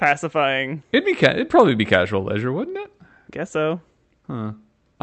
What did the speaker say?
pacifying? It'd be. Ca- it'd probably be casual leisure, wouldn't it? Guess so. Huh.